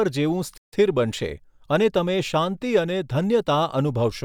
જેવું સ્થિર બનશે અને તમે શાંતિ અને ધન્યતા અનુભવશો.